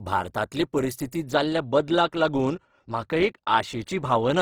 भारतांतले परिस्थितींत जाल्ल्या बदलाक लागून म्हाका एक आशेची भावना